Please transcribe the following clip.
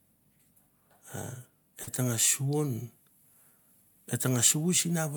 a